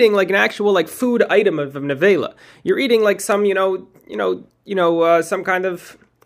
like an actual like food item of, a nevela. You're eating like some you know you know you know uh, some kind of